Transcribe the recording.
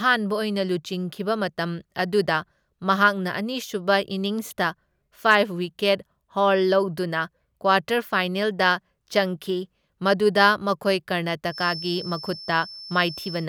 ꯑꯍꯥꯟꯕ ꯑꯣꯏꯅ ꯂꯨꯆꯤꯡꯈꯤꯕ ꯃꯇꯝ ꯑꯗꯨꯗ ꯃꯍꯥꯛꯅ ꯑꯅꯤꯁꯨꯕ ꯏꯅꯤꯡꯁꯇ ꯐꯥꯢꯚ ꯋꯤꯀꯦꯠ ꯍꯥꯎꯜ ꯂꯧꯗꯨꯅ ꯀ꯭ꯋꯥꯇꯔ ꯐꯥꯏꯅꯦꯜꯗ ꯆꯪꯈꯤ, ꯃꯗꯨꯗ ꯃꯈꯣꯏ ꯀꯔꯅꯥꯇꯀꯥꯒꯤ ꯃꯈꯨꯠꯇ ꯃꯥꯏꯊꯤꯕ